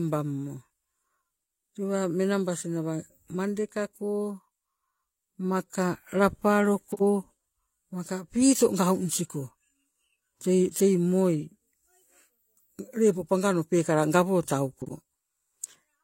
bammo tewa menambasinawa mandekako, maka lapaloko, maka piito gaunisigo tei tei mooii lepo pangano peekala gawotauko.